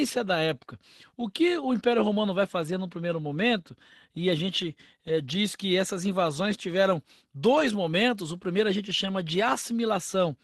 da época. O que o Império Romano vai fazer no primeiro momento, e a gente eh, diz que essas invasões tiveram dois momentos, o primeiro a gente chama de assimilação